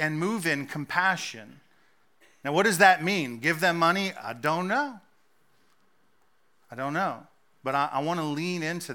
and move in compassion. Now, what does that mean? Give them money? I don't know. I don't know. But I, I want to lean into